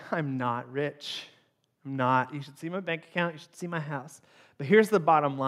I'm not rich. I'm not. You should see my bank account. You should see my house. But here's the bottom